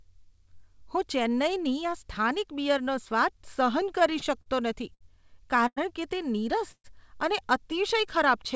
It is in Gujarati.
હું ચેન્નાઈની આ સ્થાનિક બીયરનો સ્વાદ સહન કરી શકતો નથી કારણ કે તે નિરસ અને અતિશય ખરાબ છે.